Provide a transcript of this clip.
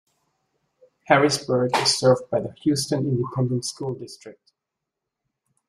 Harrisburg is served by the Houston Independent School District.